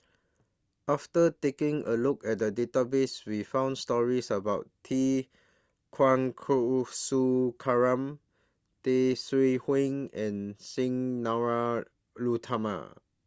after taking A Look At The Database We found stories about T Kulasekaram Tay Seow Huah and Sang Lara Utama